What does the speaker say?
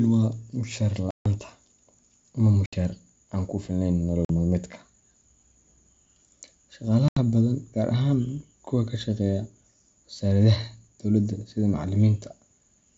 waa mushahar la’aanta ama mushahar aan ku filnayn nolol maalmeedka. Shaqaalaha badan gaar ahaan kuwa ka shaqeeya wasaaradaha dawladda sida macallimiinta,